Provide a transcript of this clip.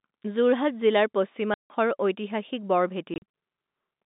যোৰহাট জিলাৰ পশ্চিমাংশৰ ঐতিহাসিক বৰভেটিত